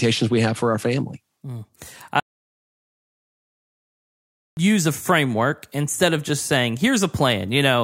expectations we have for our family. Mm. I, use a framework instead of just saying here's a plan you know